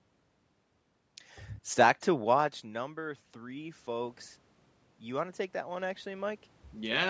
Stock to watch number three, folks. You want to take that one actually, Mike? Yeah,